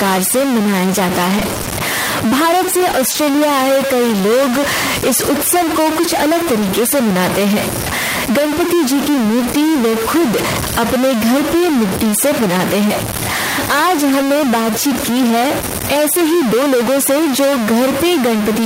प्रकार से मनाया जाता है भारत से ऑस्ट्रेलिया आए कई लोग इस उत्सव को कुछ अलग तरीके से मनाते हैं गणपति जी की मूर्ति वे खुद अपने घर पे मिट्टी से बनाते हैं आज हमने बातचीत की है ऐसे ही दो लोगों से जो घर पे गणपति